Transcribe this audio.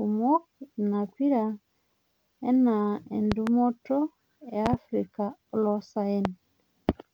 irkumok ina pira enaa entumoto e afirika elosaen